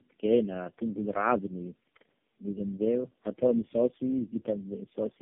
atôgnao sirakely